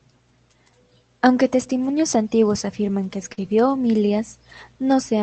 Aunque testimonios antiguos afirman que escribió homilías, no se